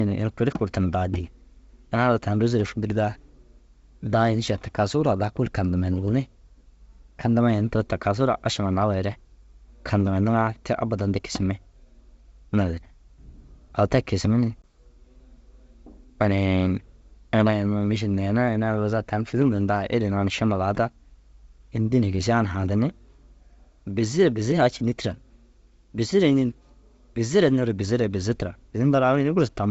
ini kuri kurtu na daa dîn. Ina ara tani roza fûdurdaa daa ini še kasuu raa daa kôoli kandamanintinni. Kandamai ini tira ta kasuu raa ašam naweere kadamaniŋaa te abbadan di kisimmi. Naazire au te kisimmi ni inii ini ai unnu mîšil neere ina ara zaa tani fûdur ninirdaa ye êra naani šimu laada. Ini dînei gisigaa na haadinni bizire bizii au cinni tira. Bizire înni unnu? Bizire ndoore bizire bizi tira. Bizi ndoore au ini gursa tammi